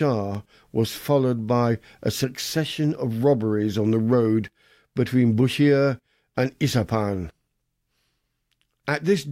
Shah was followed by a succession of robberies on the road between Bushire and Ispahan. At this